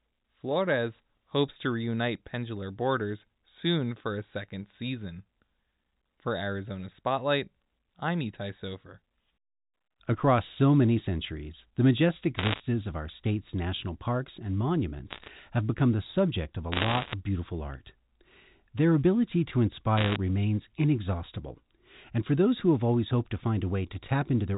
Flores hopes to reunite Pendular Borders soon for a second season. For Arizona Spotlight, I'm Itai Sofer. Across so many centuries, the majestic vistas of our state's national parks and monuments have become the subject of a lot of beautiful art. Their ability to inspire remains inexhaustible, and for those who have always hoped to find a way to tap into their